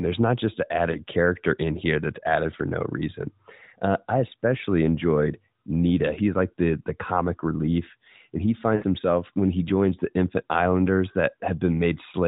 There's not just an added character in here that's added for no reason. Uh, I especially enjoyed Nita. He's like the the comic relief, and he finds himself when he joins the infant islanders that have been made slaves